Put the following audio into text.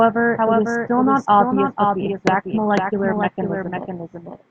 However, it is still not obvious what the exact molecular mechanism